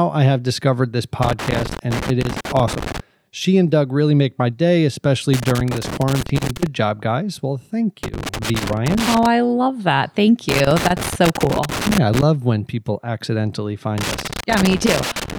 I have discovered this podcast and it is awesome. She and Doug really make my day, especially during this quarantine. Good job, guys. Well, thank you, V. Ryan. Oh, I love that. Thank you. That's so cool. Yeah, I love when people accidentally find us. Yeah, me too.